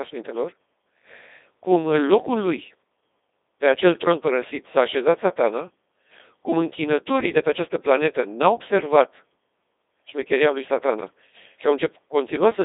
Sfintelor, cum în locul lui, pe acel tron părăsit, s-a așezat satana, cum închinătorii de pe această planetă n-au observat șmecheria lui satana și au început continua să